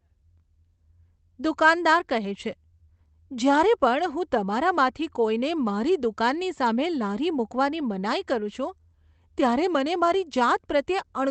દુકાનદાર કહે છે, જ્યારે પણ હું તમારામાંથી કોઈને મારી દુકાનની સામે લારી મૂકવાની મનાઈ કરું છું, ત્યારે મને મારી જાત પ્રત્યે